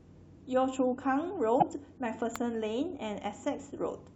Yio Chu Kang Road MacPherson Lane and Essex Road